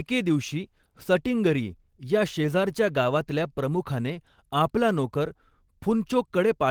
एके दिवशी सटींगरी या शेजारच्या गावातल्या प्रमुखाने आपला नोकर फुनचोककडे